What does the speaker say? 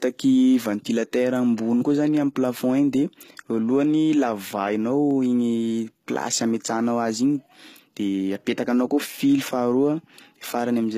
ametaky ventilateur ambony koa zany iha am'plafond egny de voalohany lavahinao igny plasy ametrahanao azy igny de apetakanao koa fily faharoa, farany am'zay